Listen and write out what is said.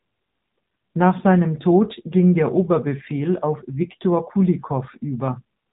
Nach seinem Tod ging der Oberbefehl auf Wiktor Kulikow über.